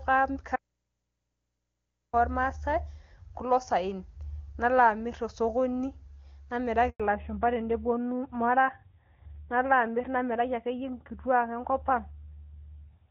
kaku oormaasae kulo saen nala amir tosokoni namiraki ilashumba tenepuonu Mara. nala amir namiraki akeyie nkituaak enkop ang